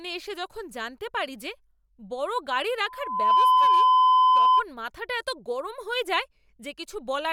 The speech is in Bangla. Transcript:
এসে যখন জানতে পারি যে বড় গাড়ি রাখার ব্যবস্থা নেই তখন মাথাটা এতো গরম হয়ে যায় যে কিছু বলার